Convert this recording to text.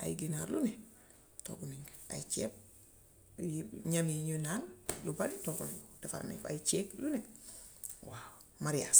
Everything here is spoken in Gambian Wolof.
ay ginaar lu ne. Togg nañ ay ceeb ñam yi ñuy naan yu bari togg nañu ko. Defar nañu fa ay cii yak yu ne waaw mariyaas.